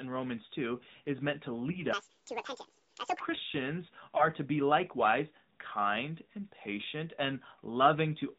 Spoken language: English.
in Romans 2, is meant to lead us to repentance. Uh, so Christians are to be likewise kind and patient and loving to